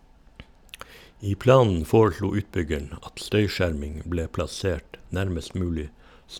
I planen foreslo utbyggeren at støyskjerming ble plassert nærmest mulig